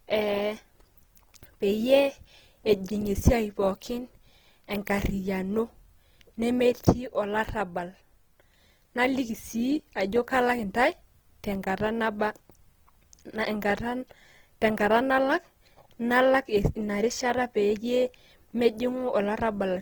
ee peyie ejing esiai pookin enkariano nemetii olarabal .naliki sii ajo kalak intae tenkata naba tenkata nalak ,nalak ina rishata peyie mejingu olarabal